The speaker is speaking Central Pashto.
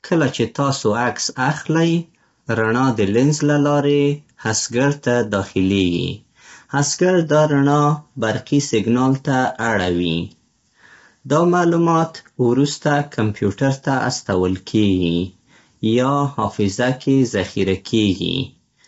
کله چې تاسو عکس اخلئ، رڼا د لینز له لارې حسګر ته داخلیږي. حسګر دا رڼا برقي سیګنال ته اړوي. دا معلومات وروسته کمپیوټر ته استول کېږي یا حافظه کې ذخیره کېږي.